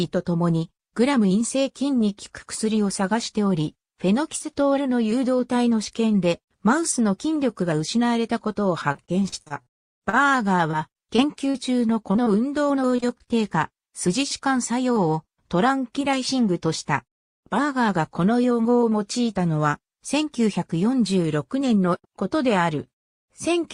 ーと共に、グラム陰性菌に効く薬を探しており、フェノキセトールの誘導体の試験で、マウスの筋力が失われたことを発見した。バーガーは、研究中のこの運動能力低下、筋弛緩作用をトランキライシングとした。バーガーがこの用語を用いたのは、1946年のことである。